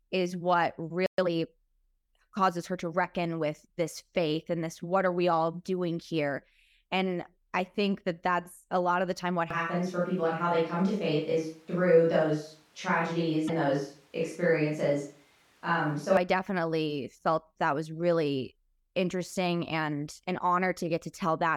is what really causes her to reckon with this faith and this what are we all doing here? And I think that that's a lot of the time what happens for people and how they come to faith is through those tragedies and those experiences. Um, so I definitely felt that was really interesting and an honor to get to tell that